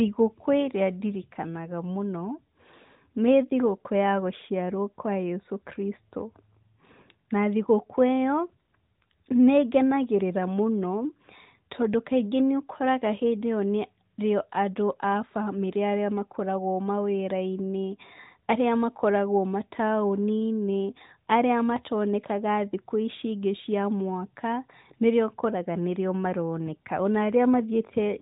Thigũkũ ĩrĩa ndirikanaga mũno nĩ thigũkũ ya gũciarwo kwa Yesu Kristo. Na thigũkũ ĩyo nĩ ngenagĩrĩra mũno tondũ kaingĩ nĩ ũkoraga hĩndĩ ĩyo nĩrĩo andũ a famĩlĩ arĩa makoragwo mawĩra-inĩ, arĩa makoragwo mataũni-inĩ, arĩa matonekaga thikũ ici ingĩ cia mwaka, nĩrĩo ũkoraga nĩrĩo maroneka. Ona arĩa mathiĩte